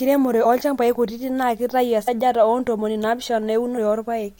enkiremore olnchampai kutitik naa kitayu esajata oo ntomoni naapishana eunore oorpaek